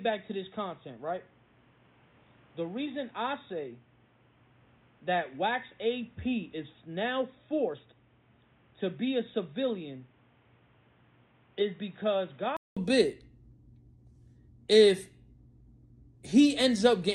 back to this content, right? The reason I say that Wax AP is now forced to be a civilian is because, God forbid, if he ends up getting